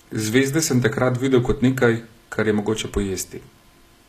Zvezde sem takrat videl kot nekaj, kar je mogoče pojesti.